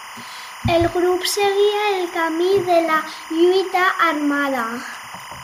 El grup seguia el camí de la lluita armada.